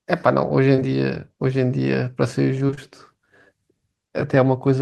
epá, não, hoje em dia, hoje em dia, para ser justo. até é uma coisa